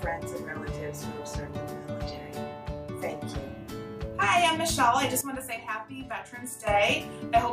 friends and relatives who have served in the military. Thank you. Hi, I'm Michelle. I just want to say happy Veterans Day. I hope